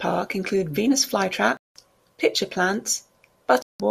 park include Venus flytraps, pitcher plants, butterworts